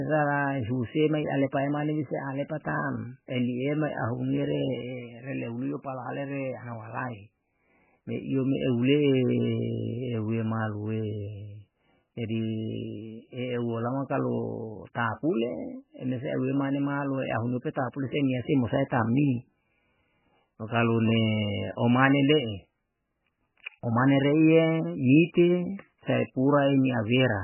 mesa na i huse mai alepae mane bisae alepa ta'm eliema e hunue re rele hulio pala alere ana walai. me iyo me ehu le'e ehue malue. jadi e olama kalu ta'apule mesa euwe mane maloe a hune peta'apuli miya se mosae ta'm ni, mo kalu ne omane le'e omane re iye mite sae purae ni a wera